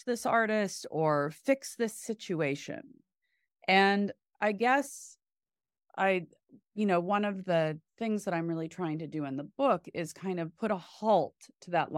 this artist or fix this situation. And I guess I, you know, one of the things that I'm really trying to do in the book is kind of put a halt to that